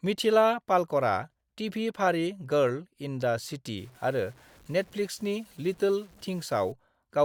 मिथिला पालकरा टिभि फारि girl in the city आरो नेटफ्लिक्सनि लिटोल थिंग्सआव